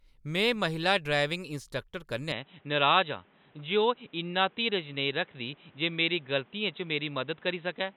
में महिला driving instructor कन्नै नराज आं जे ओह् इन्ना धीरज नेईं रखदी जे मेरी गलतियें च मेरी मदद करी सकै।